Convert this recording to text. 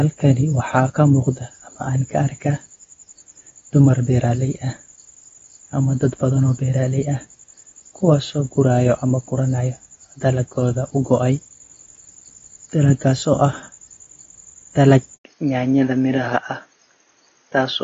Halkani waxa Kama muqdah amah ka arkah, duumar beeraley ah, amah dad bathan oo beera leey aah kuwasoo guurayo amah kuranayo dalatkotha u go ay daleetkaso aah daalat nyantha meeraha aah taaso